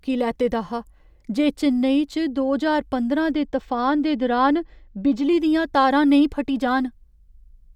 रोकी लैते दा हा जे चेन्नई च दो ज्हार पंदरां दे तफान दे दुरान बिजली दियां तारां नेईं फटी जान।